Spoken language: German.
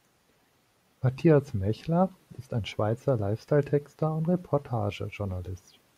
Matthias Mächler ist ein Schweizer Lifestyle-Texter und Reportage-Journalist.